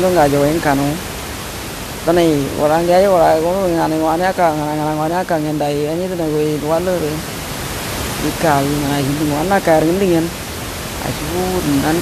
ajaguay kanaw nganay denay wura, ngə yaji yura yu ga nganay nganay gə wanə yaka yudug wallu gərə yə kana gə nganay cie, lugungə wanə naka yarə ngəndugyen a cəabu gurrə nan